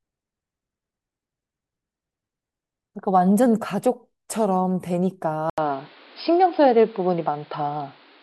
그러니까 완전 가족처럼 되니까 신경 써야 될 부분이 많다.